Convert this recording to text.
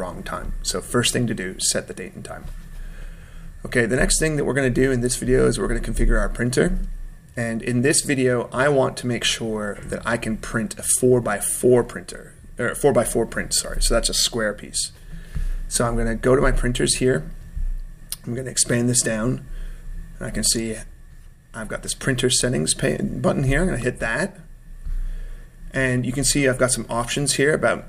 wrong time. So first thing to do, set the date and time. Okay, the next thing that we're going to do in this video is we're going to configure our printer. And in this video, I want to make sure that I can print a 4x4 printer, or 4x4 print, sorry. So that's a square piece. So I'm going to go to my printers here. I'm going to expand this down. And I can see I've got this printer settings button here. I'm going to hit that and you can see I've got some options here about